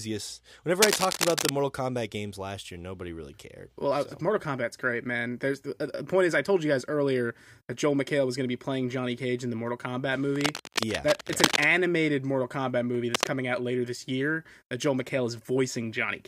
enthusiast. Whenever I talked about the Mortal Kombat games last year, nobody really cared. Well, so. Mortal Kombat's great, man. There's the, the, point is I told you guys earlier that Joel McHale was going to be playing Johnny Cage in the Mortal Kombat movie. Yeah, that, yeah. it's an animated Mortal Kombat movie that's coming out later this year. That Joel McHale is voicing Johnny